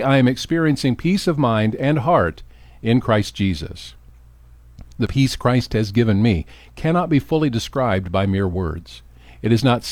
I am experiencing peace of mind and heart in Christ Jesus. The peace Christ has given me cannot be fully described by mere words. It is not